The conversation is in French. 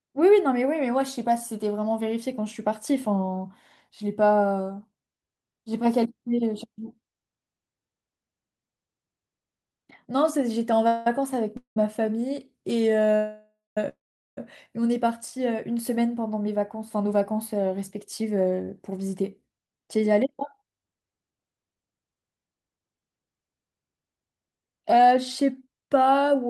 Oui, oui, non, mais oui, mais moi, je sais pas si c'était vraiment vérifié quand je suis partie. Enfin, je l'ai pas, j'ai pas calculé. Non, c'est- j'étais en vacances avec ma famille et euh, on est parti euh, une semaine pendant mes vacances, enfin nos vacances euh, respectives euh, pour visiter. Tu es y allée? Euh, je sais pas,